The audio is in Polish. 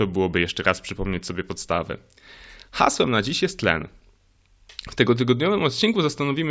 byłoby jeszcze raz przypomnieć sobie podstawy. Hasłem na dziś jest tlen, w tego tygodniowym odcinku zastanowimy